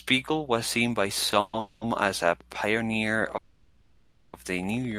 Spiegel was seen by some as a pioneer of the New York new-music